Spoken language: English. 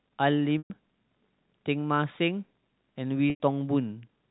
Al Lim Teng Mah Seng and Wee Toon Boon